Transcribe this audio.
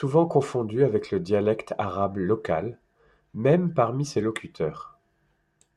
souvent confondu avec le dialecte arabe local, même parmi ses locuteurs.